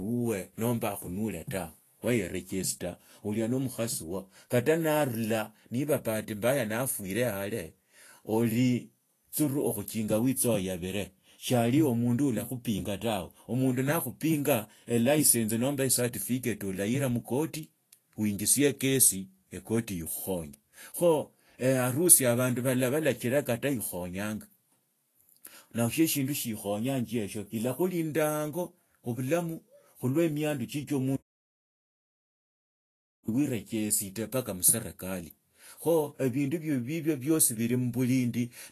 wuwo nomba akhunule tawe wairagistar ulia nomukhasi wo, kata niyarula niba bahati mbaya niyaarwira yale oli thuru okhuchinya oitsa oyabire shiali omundu olakhupinga tatwe omundu naakho pinga elicence nomba e certificate orahila mu koti uinjisie ekasi ekoti ikhukhonge kho, harusi abandu balala balachira kata ikhonyanhira nashio shindig shiikhonyanga enjeshio, ilakhulinda hangi obulamu khulwa emiandu chichio omundu olivwiiregeste mbaka muserikalikho ebindu nibio bios bili mubulindi